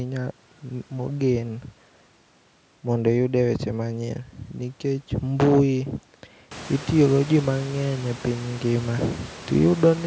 minya mogen mondiyude weche manyien. Nikech mbui itiyo go ji mang'eny e piny ngima. Tiyudo